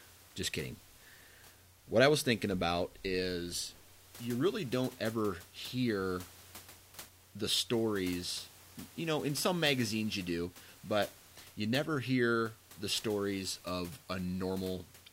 Just kidding. What I was thinking about is you really don't ever hear the stories. You know, in some magazines you do, but you never hear the stories of a normal,